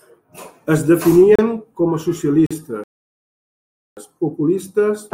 Es definien com a socialistes, populistes